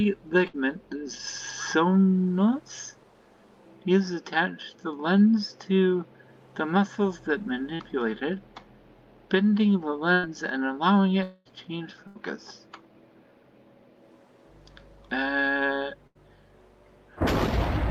ligament sonus is attached the lens to the muscles that manipulate it, bending the lens and allowing it to change focus. Uh,